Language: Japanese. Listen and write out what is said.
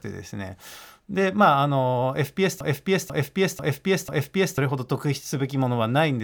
てですねでまああの FPS れほど特筆すべきものはないんで